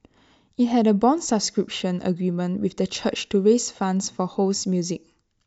IT had A Bond subscription agreement with the church to raise funds for Ho's music